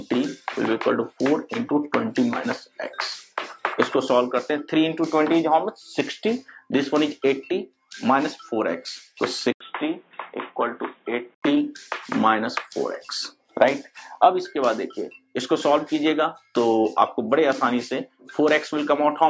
equal to four into twenty minus x इसको solve करते हैं three into twenty how sixty this one is eighty minus four x तो sixty equal to eighty minus four x right अब इसके बाद देखिए इसको solve कीजिएगा तो आपको बड़े आसानी से four x will come out how